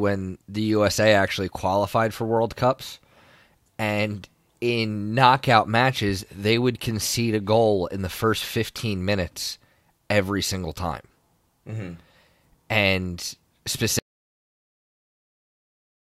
when the USA actually qualified for World Cups, and in knockout matches, they would concede a goal in the first 15 minutes every single time. Mm-hmm. And specifically